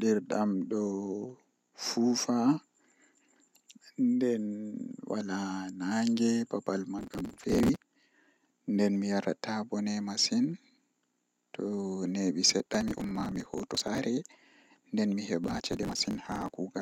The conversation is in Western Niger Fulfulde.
bo ngam mi tefa ceede.